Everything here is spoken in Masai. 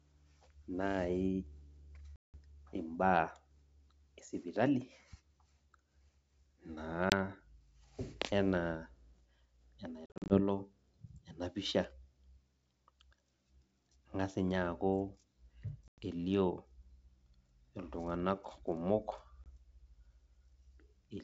nai imbaa esipitali naa enaa enaitodolu enapisha . Engas ninye aaku elio iltunganak kumok,